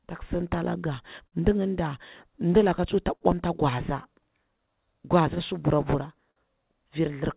Tak sinta langa, mdi nginda, moɗda ka tsuwa ta bwamta gwaza taksin tda nga, gwaza gwaza su bura bara vir thur